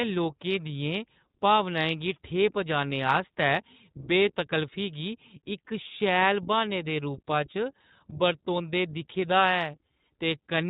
लोकें दियें भावनाएं गी ठेह् पजाने आस्तै बेतकल्लफी गी इक शैल ब्हान्ने दे रूपा च बरतोंदे दिक्खे दा ऐ ते